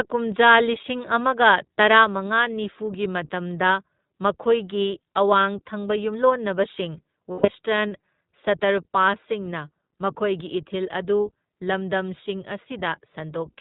ꯀꯨꯝꯖꯥ ꯂꯤꯁꯤꯡ ꯑꯃꯒ ꯇꯔꯥꯃꯉꯥ ꯅꯤꯐꯨꯒꯤ ꯃꯇꯝꯗ, ꯃꯈꯣꯏꯒꯤ ꯑꯋꯥꯡ ꯊꯪꯕ ꯌꯨꯝꯂꯣꯟꯅꯕꯁꯤꯡ ꯋꯦꯁꯇꯔꯟ ꯁꯇ꯭ꯔꯄꯥꯁꯁꯤꯡꯅ ꯃꯈꯣꯏꯒꯤ ꯏꯊꯤꯜ ꯑꯗꯨ ꯂꯝꯗꯝꯁꯤꯡ ꯑꯁꯤꯗ ꯁꯟꯗꯣꯛꯈꯤ꯫